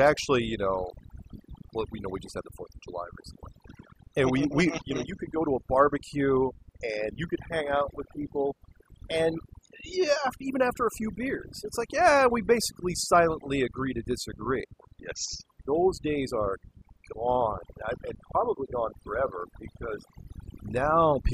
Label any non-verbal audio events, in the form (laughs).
actually, you know, you know, we just had the Fourth of July recently, mm-hmm. and we, we, you know, (laughs) you could go to a barbecue and you could hang out with people and yeah, after, even after a few beers, it's like, yeah, we basically silently agree to disagree. Yes. Those days are gone and, I, mm-hmm. and probably gone forever because now